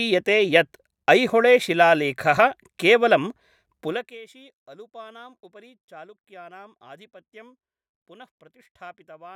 प्रतीयते यत् ऐहोले शिलालेखः केवलं पुलकेशी अलुपानाम् उपरि चालुक्यानाम् आधिपत्यं पुनःप्रतिष्ठापितवान्